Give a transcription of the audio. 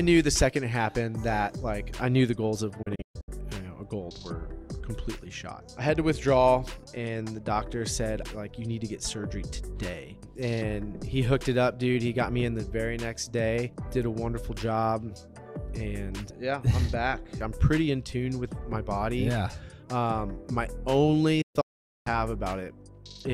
knew the second it happened that like I knew the goals of winning you know, a gold were completely shot. I had to withdraw, and the doctor said, like, you need to get surgery today. And he hooked it up, dude. He got me in the very next day, did a wonderful job. And yeah, I'm back. I'm pretty in tune with my body. Yeah. Um, my only thought that I have about it